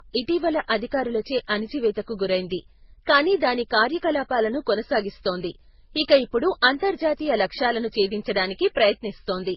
ఇటీవల అధికారులచే అణిచివేతకు గురైంది, కానీ దాని కార్యకలాపాలను కొనసాగిస్తోంది ఇక ఇప్పుడు అంతర్జాతీయ లక్ష్యాలను చేధించడానికి ప్రయత్నిస్తోంది.